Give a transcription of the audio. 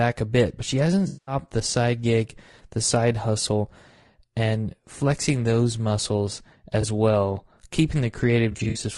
back a bit, but she hasn't stopped the side gig, the side hustle, and flexing those muscles as well, keeping the creative juices